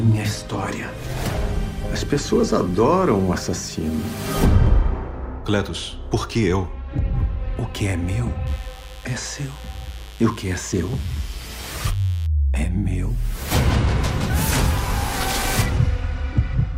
minha história. As pessoas adoram o assassino. Cletus, por que eu? O que é meu é seu. E o que é seu